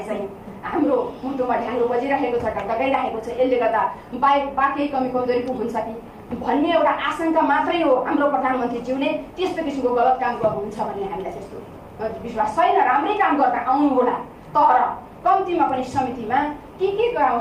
चाहिँ हाम्रो मुटुमा ढ्याङ्गो बजिरहेको छ ढक्क छ यसले गर्दा बाहेक बाँकी कमी कमजोरीको हुन्छ कि भन्ने एउटा आशंका मात्रै हो हाम्रो प्रधानमन्त्रीज्यूले त्यस्तो किसिमको गलत काम गर्नुहुन्छ भन्ने हामीलाई त्यस्तो विश्वास छैन राम्रै काम गर्दा आउनु होला तर कम्तीमा पनि समितिमा के के गराउनु